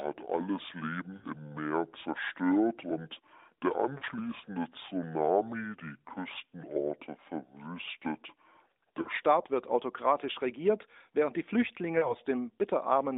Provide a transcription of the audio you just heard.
hat alles Leben im Meer zerstört und der anschließende Tsunami die Küstenorte verwüstet. Der Staat wird autokratisch regiert, während die Flüchtlinge aus dem bitterarmen